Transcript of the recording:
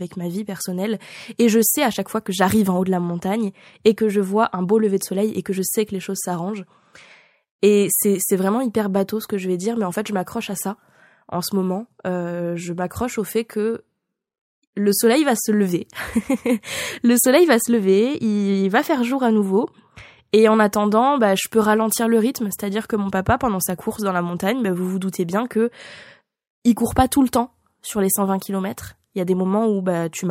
avec ma vie personnelle. Et je sais à chaque fois que j'arrive en haut de la montagne et que je vois un beau lever de soleil et que je sais que les choses s'arrangent. Et c'est vraiment hyper bateau ce que je vais dire, mais en fait je m'accroche à ça en ce moment, euh, je m'accroche au fait que le soleil va se lever. le soleil va se lever, il va faire jour à nouveau. Et en attendant, bah, je peux ralentir le rythme. C'est-à-dire que mon papa, pendant sa course dans la montagne, bah, vous vous doutez bien que il court pas tout le temps sur les 120 km. Il y a des moments où bah, tu